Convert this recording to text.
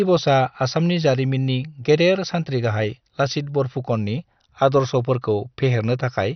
दिवसआ आसामनि जारिमिन्नि गेदेर सान्थ्रि-गाहाय लाचित बरफुकननि आदर्शफोरखौ फेहेरनो थाखाय